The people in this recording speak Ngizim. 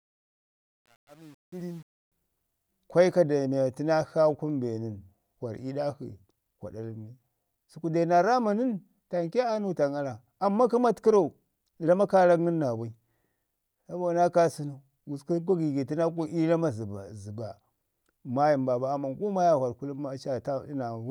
iyaaye kun naa ami shirin. Ku ita aa kunu be nən, kwa rrə'i ɗak shi kwa ɗalmi. Səku de naa rrama nən tanke aa nuutan gara, amman kəma təku rro rama kaarak naabai. Sabo naa kaasənu gusku kwa giigiitu naa kun ii rana zəba. Maayin babu aaman guuma ya vaɗ kullum maa aci aa taɗi naa